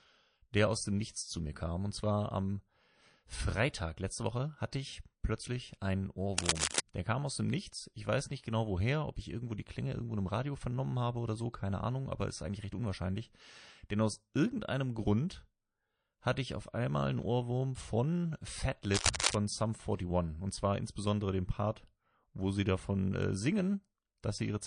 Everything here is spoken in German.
der aus dem Nichts zu mir kam. Und zwar am Freitag letzte Woche hatte ich plötzlich einen Ohrwurm. Der kam aus dem Nichts. Ich weiß nicht genau woher, ob ich irgendwo die Klinge irgendwo im Radio vernommen habe oder so, keine Ahnung, aber ist eigentlich recht unwahrscheinlich. Denn aus irgendeinem Grund hatte ich auf einmal einen Ohrwurm von Fatlip von Sum 41. Und zwar insbesondere den Part, wo sie davon äh, singen, dass sie ihre